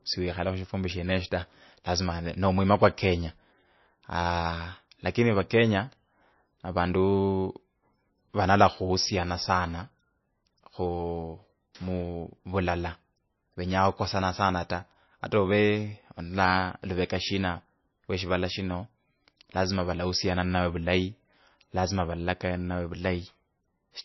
si wikhale khushifumbi sheneshyo ta. vlazima, ata nomwima kwa kenya. ah lakini vakenya, avandu vanala khuhusia sana khu mu vulala venya khukosana sana ta. Ata ave olarula luveka shina. lwe shivala shino lazima walahusiana ninawe vulayi. lazima valalakaya ninawe vulayi